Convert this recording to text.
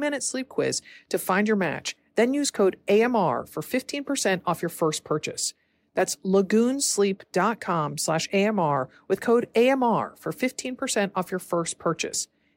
minute sleep quiz to find your match. Then use code AMR for 15% off your first purchase. That's lagoonsleep.com slash AMR with code AMR for 15% off your first purchase.